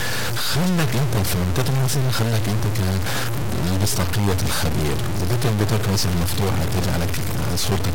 خلك انت في لما تطرح اسئله خلك انت ك البستقية الخبير تذكر لما قلت لك مثلا مفتوحة تجعلك آه، صورتك